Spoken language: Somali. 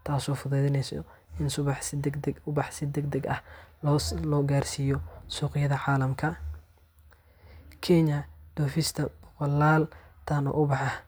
taasoo fududeysa in ubaxa si degdeg ah loo gaarsiiyo suuqyada caalamka. Kenya waxay dhoofisaa boqolaal tan oo ubax ah